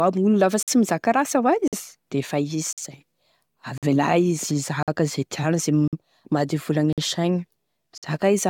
aby gn'olo lefa sy mizaka ratsy avao izy defa izy zay, avelay izy hizaka izay tiany izay mahadevolagny e saigny, mizaka izy